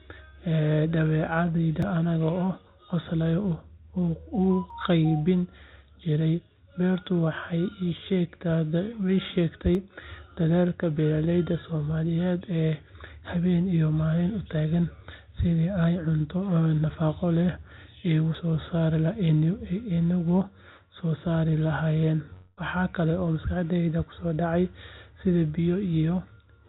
dabadeedna annagoo qoslayna u qaybin jirnay. Beertu waxay ii sheegtay dadaalka beeraleyda Soomaaliyeed ee habeen iyo maalin u taagan sidii ay cunto nafaqo leh inoogu soo saari lahaayeen. Waxa kale oo maskaxdayda kusoo dhacay sida biyo iyo